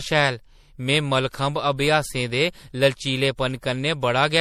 शैल, में मलखंभ अभ्यासियें दे लचीलेपन कन्नै बड़ा